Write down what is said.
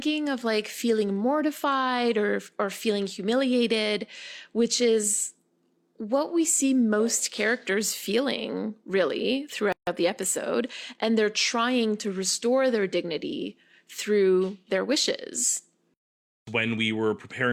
thinking of like feeling mortified or or feeling humiliated, which is what we see most characters feeling really throughout the episode, and they're trying to restore their dignity through their wishes. When we were preparing